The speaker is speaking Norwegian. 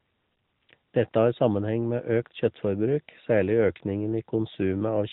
Dette har sammenheng med økt kjøttforbruk, særlig økningen i konsumet av